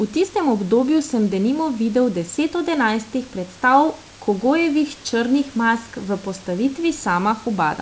V tistem obdobju sem denimo videl deset od enajstih predstav Kogojevih Črnih mask v postavitvi Sama Hubada.